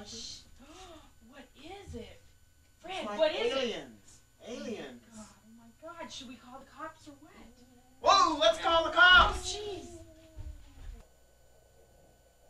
with What is it? Fred, like what is alien. it?